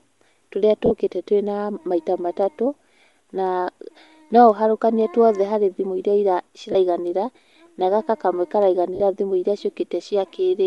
tũrĩa tũkĩte twĩ na maita matatu, na no ũharũkanie tũothe harĩ thimũ irĩa ciraiganĩra, na gaka kamwe karaiganĩra thimũ ĩria ciũkĩte cia kĩrĩu,